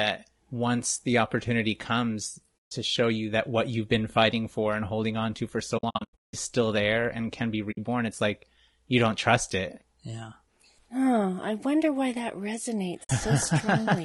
that once the opportunity comes, to show you that what you've been fighting for and holding on to for so long is still there and can be reborn. It's like you don't trust it. Yeah. Oh, I wonder why that resonates so strongly